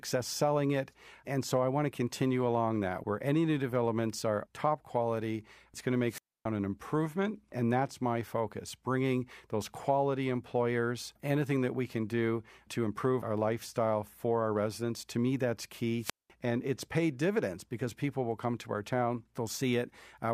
success selling it, and so I want to continue along that. Where any new developments are top quality, it's going to make town an improvement, and that's my focus. Bringing those quality employers, anything that we can do to improve our lifestyle for our residents. To me, that's key, and it's paid dividends because people people will come to our town, they'll see it. Uh,